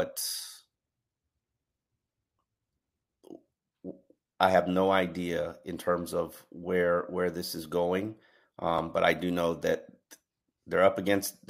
what. I have no idea in terms of where where this is going, um, but I do know that they're up against